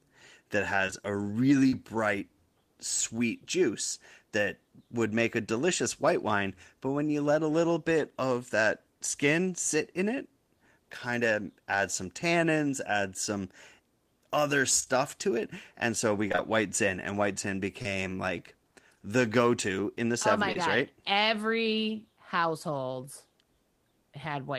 that has a really bright, sweet juice that would make a delicious white wine. But when you let a little bit of that skin sit in it, kind of add some tannins, add some other stuff to it. And so we got White Zin, and White Zin became like the go to in the 70s, oh right? Every household had White